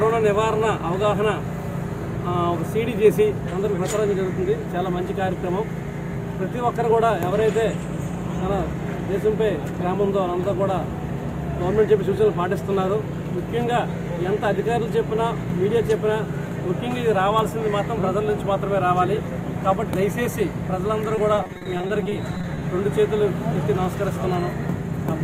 corona నివారణ అవగాహన ఒక సీడీ చేసి అందరూ ప్రచారం జరుగుతుంది చాలా మంచి కార్యక్రమం ప్రతి ఒక్కరు కూడా ఎవరైతే మన దేశంపై గ్రామంతో అందరూ కూడా గవర్నమెంట్ చెప్పి సూచనలు పాటిస్తున్నారు ముఖ్యంగా ఎంత అధికారులు చెప్పినా మీడియా చెప్పినా ముఖ్యంగా ఇది రావాల్సింది మాత్రం ప్రజల నుంచి మాత్రమే రావాలి కాబట్టి దయచేసి ప్రజలందరూ కూడా మీ అందరికీ రెండు చేతులు ఎత్తి నమస్కరిస్తున్నాను